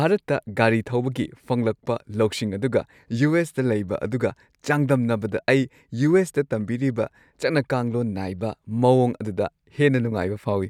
ꯚꯥꯔꯠꯇ ꯒꯥꯔꯤ ꯊꯧꯕꯒꯤ ꯐꯪꯂꯛꯄ ꯂꯧꯁꯤꯡ ꯑꯗꯨꯒ ꯌꯨ. ꯑꯦꯁ. ꯗ ꯂꯩꯕ ꯑꯗꯨꯒ ꯆꯥꯡꯗꯝꯅꯕꯗ, ꯑꯩ ꯌꯨ. ꯑꯦꯁ. ꯇ ꯇꯝꯕꯤꯔꯤꯕ ꯆꯠꯅꯀꯥꯡꯂꯣꯟ ꯅꯥꯏꯕ ꯃꯑꯣꯡ ꯑꯗꯨꯗ ꯍꯦꯟꯅ ꯅꯨꯡꯉꯥꯏꯕ ꯐꯥꯎꯏ ꯫